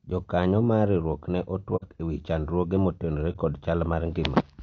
jokanyo mar riwruok ne otwak ewi chandruoge motenore kod chal mar ngima